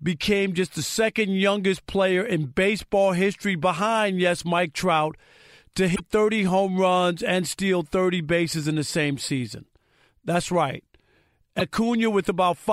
became just the second youngest player in baseball history behind, yes, Mike Trout, to hit 30 home runs and steal 30 bases in the same season. That's right. Acuna, with about